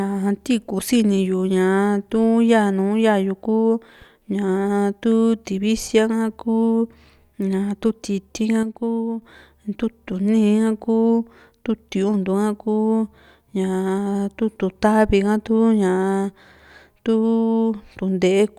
tii´kù sini yu ña tun yaa nùù yaa yu ku, ñaa tu tivisía ka, ku ña tu ti´ti ha ku, tu tuni´i ha, ku tu tíuntu ha ku, ñaa tu tutavi ka, tu ña, tuu tuntee